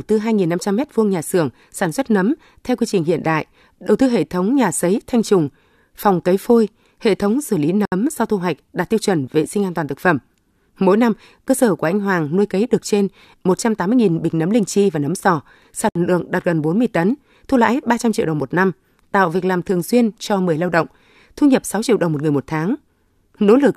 tư 2.500 m2 nhà xưởng sản xuất nấm theo quy trình hiện đại, đầu tư hệ thống nhà sấy thanh trùng, phòng cấy phôi, hệ thống xử lý nấm sau thu hoạch đạt tiêu chuẩn vệ sinh an toàn thực phẩm. Mỗi năm, cơ sở của anh Hoàng nuôi cấy được trên 180.000 bình nấm linh chi và nấm sò, sản lượng đạt gần 40 tấn, thu lãi 300 triệu đồng một năm, tạo việc làm thường xuyên cho 10 lao động, thu nhập 6 triệu đồng một người một tháng. Nỗ lực